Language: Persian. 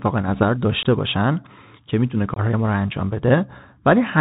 نظر داشته باشن که میتونه کارهای ما رو انجام بده ولی هنوز